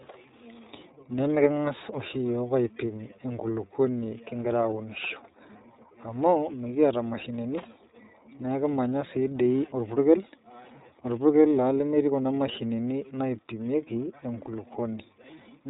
nemiking'as oshi iyiook aipim enkulukuoni kingira aunisho amu mikiata imashinini naa akimanya sii dei orpurkel, orpurkel taa lemetii kuna mashinini naipimieki enkulukuoni